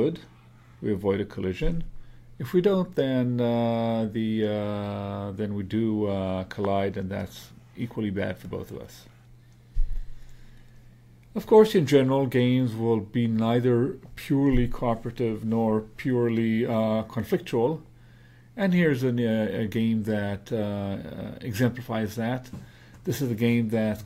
good. We avoid a collision if we don't, then uh, the uh, then we do uh, collide, and that's equally bad for both of us. Of course, in general, games will be neither purely cooperative nor purely uh, conflictual, and here's an, uh, a game that uh, exemplifies that. This is a game that's